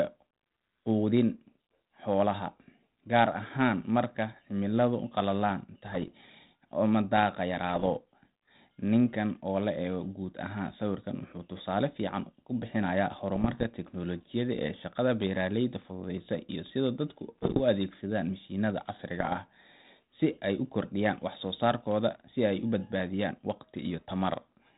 quudin karo xoolaha, gaar ahaan marka cimiladu qalalan tahay ama daaqa yaraaado. ninkan oo la eego guud ahaan, sawirkan wuxuu tusaale fiican ka bixinayaa horumarka tiknoolajiyadda ee shaqada beeralayda fududeeysa, iyo sida dadku u adeegsanayaan mishiinnada casriga ah si ay u kordhiyaan wax-soosaarkooda oo ay u badbaadiyaan waqti iyo tamar.